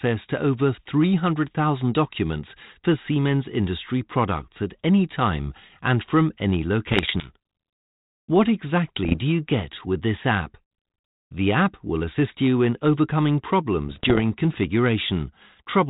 to over 300,000 documents for Siemens industry products at any time and from any location. What exactly do you get with this app? The app will assist you in overcoming problems during configuration,